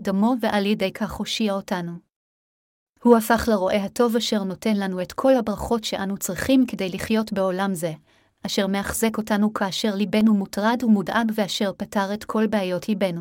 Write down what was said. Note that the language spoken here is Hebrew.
דמו ועל ידי כך הושיע אותנו. הוא הפך לרועה הטוב אשר נותן לנו את כל הברכות שאנו צריכים כדי לחיות בעולם זה, אשר מאחזק אותנו כאשר ליבנו מוטרד ומודאג ואשר פתר את כל בעיות ליבנו.